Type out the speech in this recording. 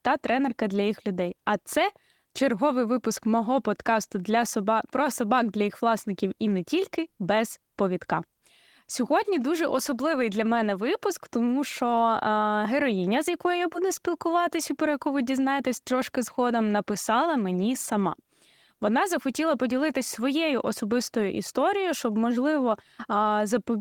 та тренерка для їх людей. А це черговий випуск мого подкасту для собак про собак для їх власників і не тільки без повідка. Сьогодні дуже особливий для мене випуск, тому що а, героїня, з якою я буду спілкуватись, і про яку ви дізнаєтесь трошки згодом, написала мені сама. Вона захотіла поділитись своєю особистою історією, щоб можливо